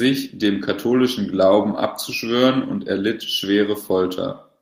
sich, dem katholischen Glauben abzuschwören und erlitt schwere Folter.